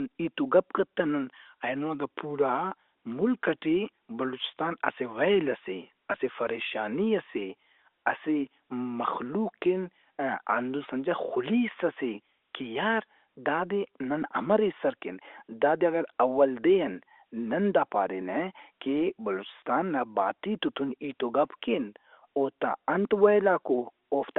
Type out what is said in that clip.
ہیت و گپ کتّنُن۔ اینو دا پورا ملک ئٹے بلوچستان اسہ ویل ئس اے، اسہ فریشانی ئس اے، اسہ مخلوق کن ہندن سمجھہ خُلیس ئس اے کہ یار دادے نن امر ایسرکین۔ دادے اگر اول دے ان نن دا پارینہ کہ بلوچستان نا بھاتیِتے تُن ہیت و گپ کین۔ اوتا انت ویلاک او۔ اوفتا